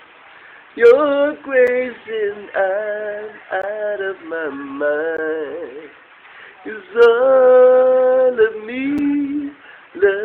Your grace is I'm out of my mind. Is all of me